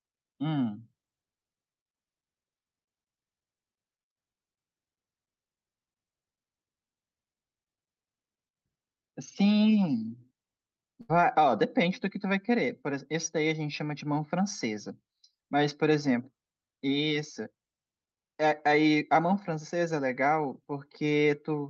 Hum, sim. Vai, ó, depende do que tu vai querer. Por exemplo, esse daí a gente chama de mão francesa. Mas, por exemplo, isso. É- aí a mão francesa é legal porque tu